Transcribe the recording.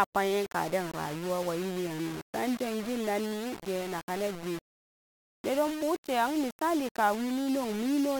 mapa nye kaden rayawa wayi weyanni perijanginnan ni gye nake nabi nedonbute, misali kawi minyami ino